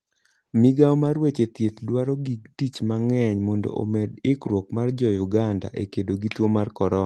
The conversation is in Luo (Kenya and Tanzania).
Migawo mar weche thieth dwaro gig tich mang'eny mondo omed ikruok mar jouganda e kedo gi tuo mar corona